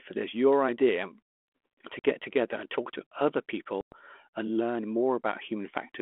for this, your idea to get together and talk to other people and learn more about human factors